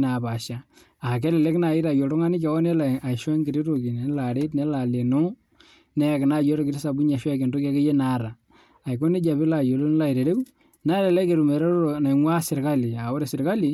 napaasha aa kelelek naaji etau oltung'ani kewon neloaisho enkiti toki nelo aret nelo aleno neyaki orkiti sabuni ashu entoki akeyie nataa naa elelek etum eretoto naingua sirkali aa